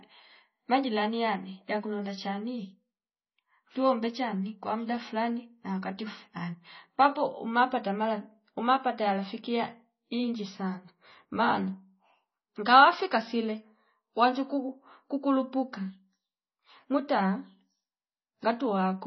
majilani yakulonda chani tuombe chani kwa mdaa fulani na wakati fulani papo umapa tamala umapata yalafiki ya inji sana maana ngawa fika sile wanju kuuku kukulupuka muta ngatu wako